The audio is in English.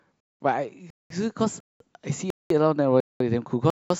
but I is it cause I see a lot of net baller they damn cool cause